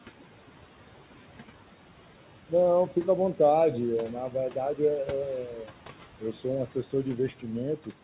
Não, fica à vontade. É, Na verdade, é, é, eu sou um assessor de investimentos